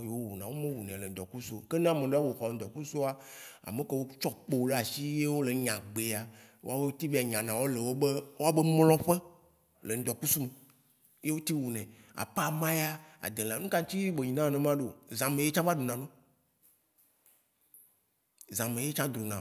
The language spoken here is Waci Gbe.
ye wo wuna. O me wune le ŋdɔkusuo. ke ne ameɖe a wu xɔ ŋdɔkusua, amekewo tsɔ kpo ɖa asi, ye wo le nya gbea, woawo teŋ va yi nyanawo le wobe woabe mlɔƒe le ŋdɔkusu me. Ye o teŋ wunɛ. a par ma ya, aɖelã, nuka ŋ'tsi be nyina nene ma ɖo? Zãme ye etsã va ɖuna nu. zãme ye etsã dzona.